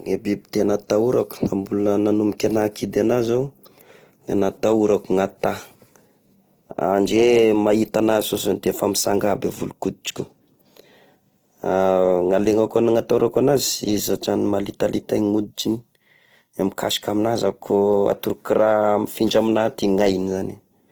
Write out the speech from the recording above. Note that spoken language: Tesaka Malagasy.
E biby tena atoharako mbola nanomboka nahakidy enahy zao: natahorako gn'ata ,ndre mahita anazy fosiny defa mitsanga aby e volo-koditriko io, a nalegnako e gnatahorako anazy izy ôtran'ny malitalita gne oditriny, e mikasika aminazy atoroko raha mifindra aminahy aty gny ainy zany.